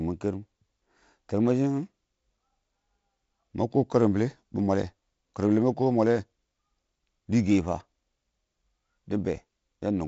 mɛ iɪng kerim tɛmmɛ shɪ ɛ ma koom karal barɛ ma mwallɛ dɪ yike yɪ fan dɪn bɛ yan nʊng